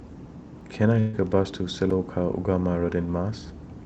Can I Take A Bus to Sekolah Ugama Radin Mas